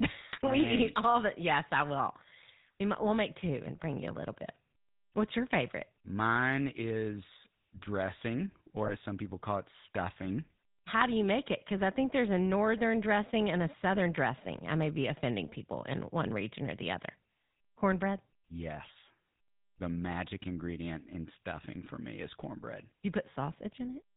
we eat all the. Yes, I will. We might, we'll make two and bring you a little bit. What's your favorite? Mine is dressing, or as some people call it, stuffing. How do you make it? Because I think there's a northern dressing and a southern dressing. I may be offending people in one region or the other. Cornbread? Yes. The magic ingredient in stuffing for me is cornbread. Do you put sausage in it?